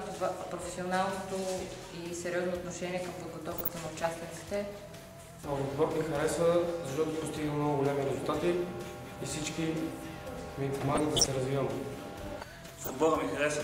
това професионалното и сериозно отношение към подготовката на участниците. Отбор ми харесва, защото постига много големи резултати и всички ми помагат да се развивам. В отбора ми харесва